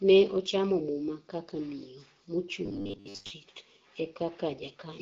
Ne ochamo muma kaka miyo mochung ne district e kaka jakanyo